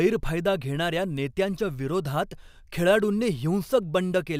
गैरफायदा घेणाऱ्या नेत्यांच्या विरोधात खेळाडूंनी हिंसक बंड